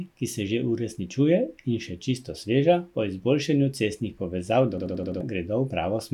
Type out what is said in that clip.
ki se že uresničuje, in še čisto sveža, o izboljšanju cestnih povezav gredo v pravo